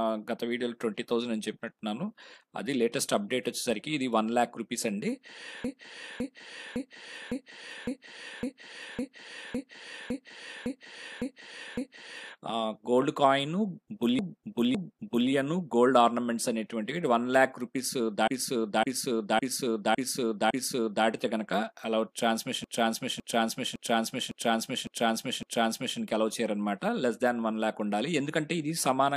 గత వీడియోలో twenty thousand అని చెప్పినట్టున్నాను అది లేటెస్ట్ అప్డేట్ వచ్చేసరికి ఇది వన్ ల్యాక్ రూపీస్ అండి gold coin bullion gold ornaments అనేటువంటివి వన్ ల్యాక్ రూపీస్ దాటితే కనుక అలౌ ట్రాన్స్మిషన్కి అలౌ చేయరనమాట లెస్ దాన్ వన్ ల్యాక్ ఉండాలి ఎందుకంటే ఇది సమానంగా